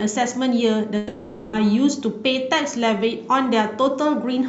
assessment year the are used to pay tax levy on their total greenhouse